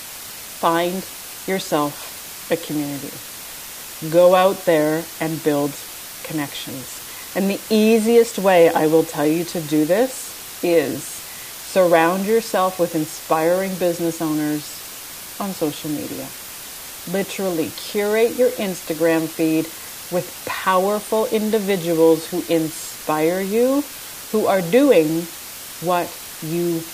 Find yourself a community. Go out there and build connections. And the easiest way I will tell you to do this is surround yourself with inspiring business owners on social media. Literally, curate your Instagram feed with powerful individuals who inspire you, who are doing what you